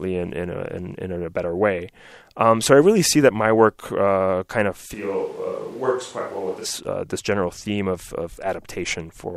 and in, in, in, in, a better way. Um, so I really see that my work uh, kind of feel uh, works quite well with this uh, this general theme of, of adaptation for